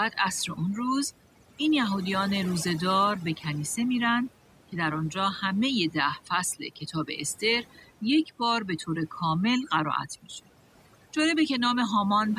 عصر اون روز این یهودیان روزدار به کنیسه میرن که در آنجا همه ده فصل کتاب استر یک بار به طور کامل قرائت میشه. جالبه که نام هامان